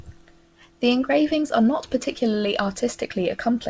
The engravings are not particularly artistically accomplished,